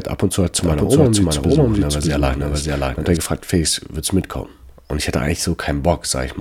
ab und zu halt zu meiner Oma, um sie zu besuchen, ne, weil sie alleine ist. dann hat er gefragt, Felix, willst du mitkommen? Und ich hatte eigentlich so keinen Bock, sag ich